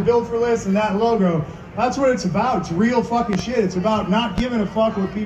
built for this and that logo, that's what it's about. It's real fucking shit. It's about not giving a fuck what people